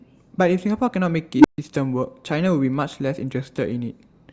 but if Singapore cannot make system work China will be much less interested in IT